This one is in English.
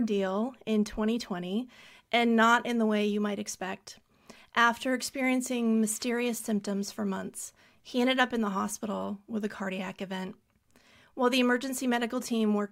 ordeal in 2020, and not in the way you might expect. After experiencing mysterious symptoms for months, he ended up in the hospital with a cardiac event. While the emergency medical team worked